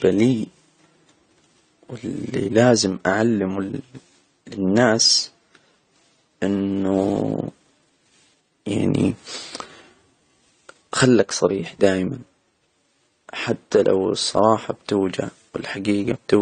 لي واللي لازم أعلمه للناس أنو يعني، خلك صريح دايما، حتى لو الصراحة بتوجع، والحجيجة